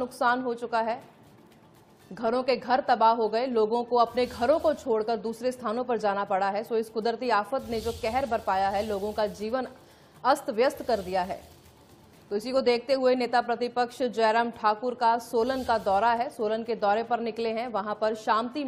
नुकसान हो चुका है घरों के घर तबाह हो गए लोगों को अपने घरों को छोड़कर दूसरे स्थानों पर जाना पड़ा है सो इस कुदरती आफत ने जो कहर बरपाया है लोगों का जीवन अस्त व्यस्त कर दिया है तो इसी को देखते हुए नेता प्रतिपक्ष जयराम ठाकुर का सोलन का दौरा है सोलन के दौरे पर निकले हैं वहां पर शांति